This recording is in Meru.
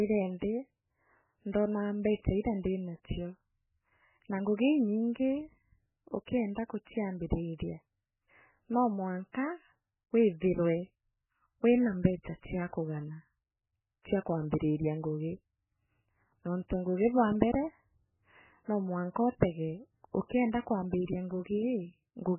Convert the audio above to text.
nthi ndoona mbecha iria ndinachio na ngugi inyingi ukienda guciambiriria. noo mwanka withirwe wina mbecha chia kugana chia kwambiriria ngugi, nontu ngugi bwa mbere, nomwakontepe akienda kwambiriria ngugi noo